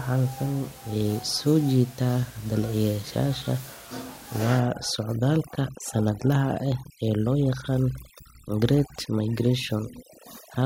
caansan ee soo jiita dalxiisayaasha waa socdaalka sanadlaha ah ee loo yaqaan Great Migration,